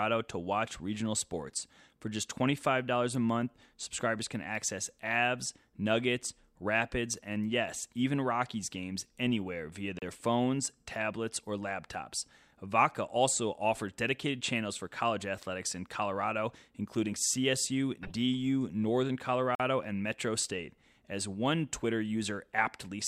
to watch regional sports. For just $25 a month, subscribers can access Avs, Nuggets, Rapids, and yes, even Rockies games anywhere via their phones, tablets, or laptops. Avaca also offers dedicated channels for college athletics in Colorado, including CSU, DU, Northern Colorado, and Metro State. As one Twitter user aptly